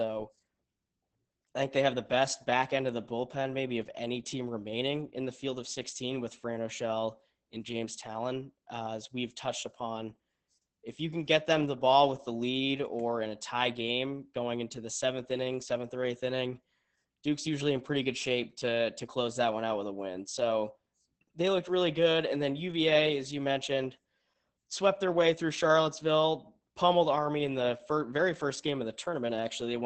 So I think they have the best back end of the bullpen, maybe of any team remaining in the field of 16 with Fran O'Shell and James Tallon, uh, as we've touched upon. If you can get them the ball with the lead or in a tie game going into the seventh inning, seventh or eighth inning, Duke's usually in pretty good shape to to close that one out with a win. So they looked really good. And then UVA, as you mentioned, swept their way through Charlottesville, pummeled Army in the fir- very first game of the tournament. Actually, they won